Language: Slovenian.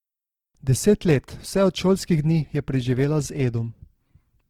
Deset let, vse od šolskih dni, je preživela z Edom.